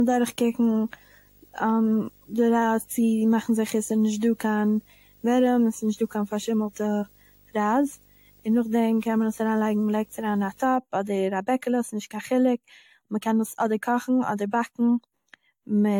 דורכקוקן די רייז צו מאכן זיכער ס'איז נישטא קיין ווערעם און ס'איז נישטא קיין פארשימלטע רייז, און נאכדעם קען מען עס אריינלייגן- מ'לייגט עס אריין אין א טאפ אדער א בעקעלע, ס'נישט קיין חילוק, מ'קען עס אדער קאכן אדער באקן מיט